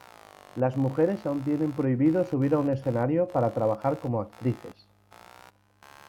Las mujeres aún tienen prohibido subir a un escenario para trabajar como actrices.